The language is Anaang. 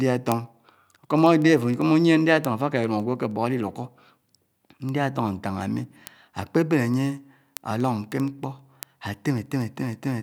ndiá átòng nkòm ádè áfò nkòm unièghè ndiá átòng áfò áká ilòng ágwò ákè bò áli lukó ndiá átòng ántángà mi ákpèbèn ányè álòng kè mkpò átèm átèm átèm tèmè tèmè